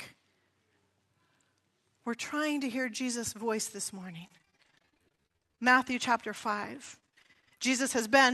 We're trying to hear Jesus' voice this morning. Matthew chapter 5. Jesus has been